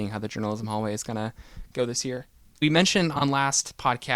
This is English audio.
how the journalism hallway is gonna go this year we mentioned on last podcast